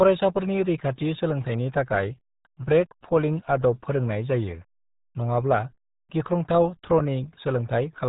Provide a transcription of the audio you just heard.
फरायसाफोरनि रैखाथि सोलोंथायनि थाखाय ब्रेक फलिं आदब फोरोंनाय जायो, नङाब्ला गिख्रंथाव थ्र'नि सोलोंथाय